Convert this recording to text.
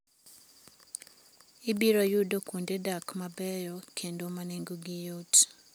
Ibiro yudo kuonde dak mabeyo kendo ma nengogi yot.